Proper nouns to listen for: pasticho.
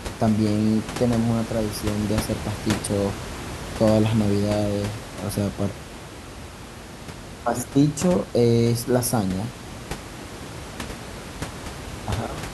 también tenemos una tradición de hacer pastichos todas las navidades. O sea, par- pasticho es lasaña. Ajá.